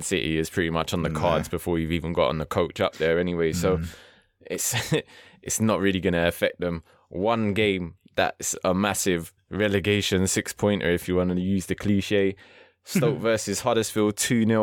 City is pretty much on the no. cards before you've even gotten the coach up there anyway. So mm. it's it's not really going to affect them. One game that's a massive relegation six pointer, if you want to use the cliche. Stoke versus Huddersfield 2 0